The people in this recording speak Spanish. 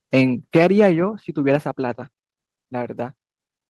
en qué haría yo si tuviera esa plata, la verdad.